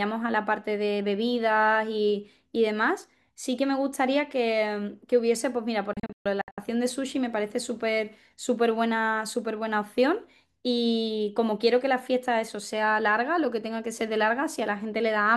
vayamos a la parte de bebidas y, y demás, sí que me gustaría que, que hubiese, pues mira, por ejemplo, lo de la estación de sushi me parece súper, súper buena, súper buena opción. Y como quiero que la fiesta eso sea larga, lo que tenga que ser de larga, si a la gente le da